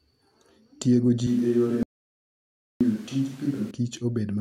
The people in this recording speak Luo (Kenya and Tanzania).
Tiego ji e yore miyo tij Agriculture and Food obed